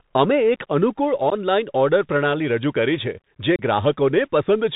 અમે એક અનુકૂળ ઓનલાઈન ઓર્ડર પ્રણાલી રજૂ કરી છે, જે ગ્રાહકોને પસંદ